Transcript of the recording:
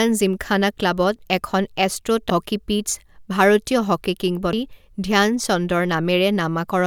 জিমখানা ক্লাবত এখন astroturf hockey pitch ভাৰতীয় হকী কিংবদন্তী ধ্যান চন্দৰ নামেৰে নামাকৰণ